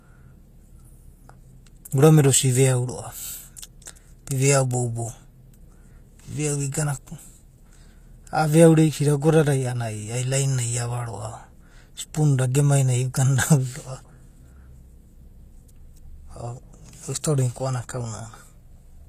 urame da osi di ive’au roa’va. ive’av boubou. vi ve’au vegana. a’a ve’avi reisi da ago dada a’anana, line nou iava roa’va, spoon da age main ai aonanai iugani da roa’va.